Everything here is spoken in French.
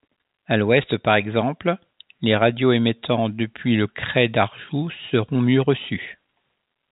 À l'ouest par exemple, les radios émettant depuis le crêt d'Arjoux seront mieux reçues.